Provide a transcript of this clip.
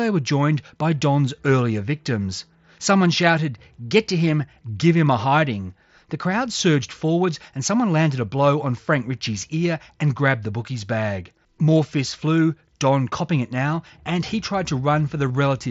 they were joined by Don's earlier victims. Someone shouted, Get to him, give him a hiding. The crowd surged forwards and someone landed a blow on Frank Ritchie's ear and grabbed the bookie's bag. More fists flew, Don copping it now, and he tried to run for the relative